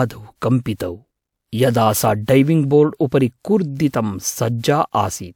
पादौ कम्पितौ, यदा सा डैविङ्ग् बोर्ड् उपरि कूर्दितुम् सज्जा आसीत्।